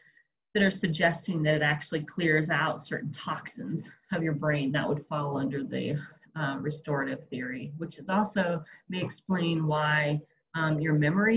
that are suggesting that it actually clears out certain toxins of your brain that would fall under the uh, restorative theory, which is also may explain why um, your memory